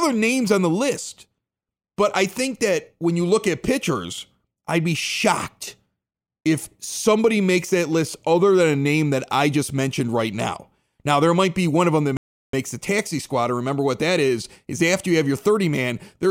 other names on the list, but I think that when you look at pitchers, I'd be shocked if somebody makes that list other than a name that I just mentioned right now. Now, there might be one of them that makes the taxi squad. And remember what that is, is after you have your 30 man, there's